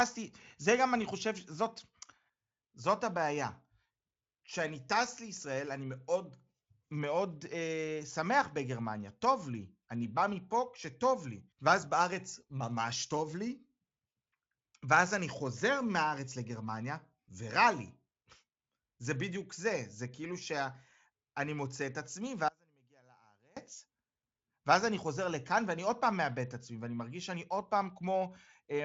זה גם אני חושב, זאת, זאת הבעיה. כשאני טס לישראל, אני מאוד מאוד אה, שמח בגרמניה, טוב לי. אני בא מפה כשטוב לי. ואז בארץ ממש טוב לי, ואז אני חוזר מהארץ לגרמניה, ורע לי. זה בדיוק זה, זה כאילו שאני מוצא את עצמי, ואז לארץ, ואז אני חוזר לכאן, ואני עוד פעם מאבד את עצמי, ואני מרגיש שאני עוד פעם כמו,